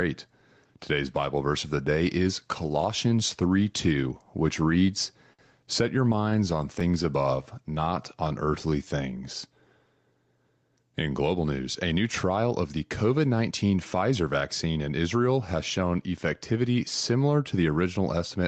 great. Today's Bible verse of the day is Colossians 3 2, which reads, Set your minds on things above, not on earthly things. In global news, a new trial of the COVID 19 Pfizer vaccine in Israel has shown effectivity similar to the original estimate